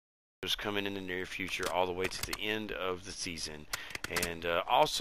videos coming in the near future all the way to the end of the season and uh, also